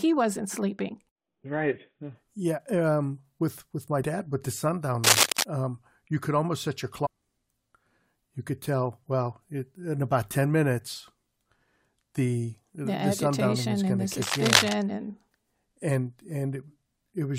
he wasn't sleeping. Right. Yeah. Um, with with my dad, with the sundowning, um, you could almost set your clock. You could tell, well, it, in about ten minutes, the the, the agitation and the suspicion in. and and and it, it was